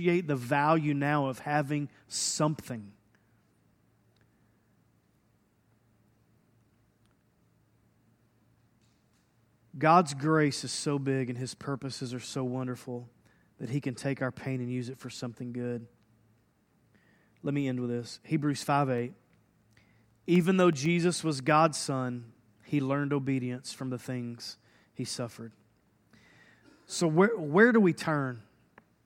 the value now of having something. God's grace is so big and his purposes are so wonderful that he can take our pain and use it for something good. Let me end with this. Hebrews 5:8. Even though Jesus was God's son, he learned obedience from the things he suffered. So where where do we turn